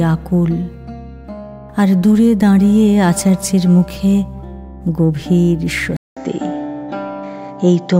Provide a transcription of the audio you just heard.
আকুল আর দূরে দাঁড়িয়ে আচার্যের মুখে গভীর স্বস্তি এই তো